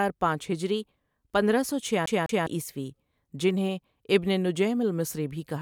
پانچ ہجری پندرہ سو چھیانوے عیسوی جنہیں ابن نجیم المصری بھی کہا